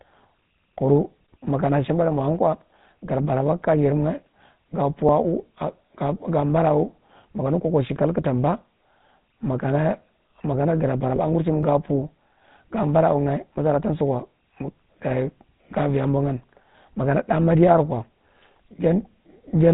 Kura maka shambuthi mohanko ga ta baraba kajiran a ga badi au makana kokoshekal agataba makagana baraba anngursimoh ga pur ga bade ava masora tasiko ga vi abonan maka thu wadiya are ko jan